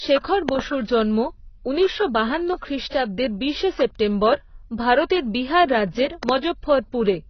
শেখর বসুর জন্ম ঊনিশশো বাহান্ন খ্রিষ্টাব্দের বিশে সেপ্টেম্বর ভারতের বিহার রাজ্যের মজঃফরপুরে।